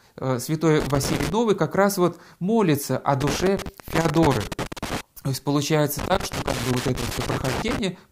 э, святой Василий Новый, как раз вот молится о душе Феодоры. То есть получается так, что как бы вот это вот все прохождение